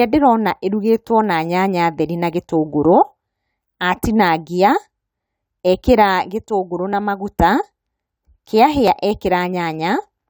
ndĩrona ĩrugĩtwo na nyanya theri na gĩtũngũrũ. Atinangia ekĩra gĩtũngũrũ na maguta kĩahĩa ekĩra nyanya,